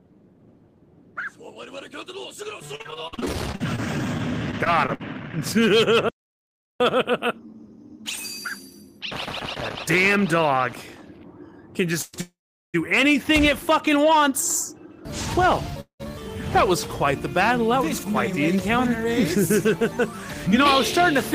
Got him. that damn dog can just do anything it fucking wants. Well, that was quite the battle. That this was quite the encounter. you know, I was starting to